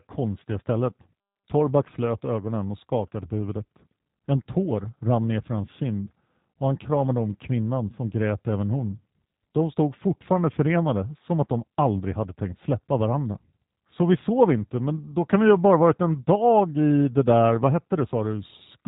konstiga stället? Torback slöt ögonen och skakade på huvudet. En tår rann ner för hans kind och han kramade om kvinnan som grät även hon. De stod fortfarande förenade som att de aldrig hade tänkt släppa varandra. Så vi sov inte, men då kan vi ju bara varit en dag i det där, vad hette det sa du,